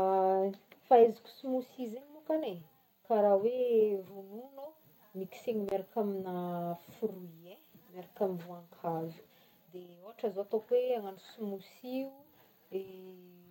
Fahaizako smoothie zegny môkany e karaha hoe ronono mixegny miaraka amina fruit e miaraka amy voankazo de ôhatra zao ataoko hoe agnano smoothie o de